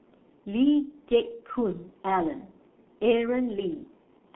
Lee Geck Hoon Ellen Aaron Lee